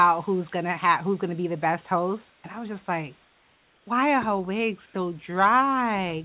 who's gonna have who's gonna be the best host. And I was just like, why are her wigs so dry?